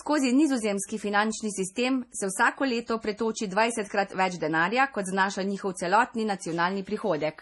Skozi nizozemski finančni sistem se vsako leto pretoči dvajsetkrat več denarja, kot znaša njihov celotni nacionalni prihodek.